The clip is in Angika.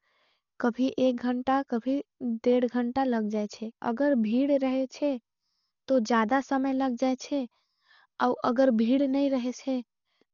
कभी एक घंटा कभी देड़ घंटा लग जायेच्छे। अगर भीड रहेच्छे तो जादा समाल लग जायेच्छे अगर भीड नहीं। रहेच्छे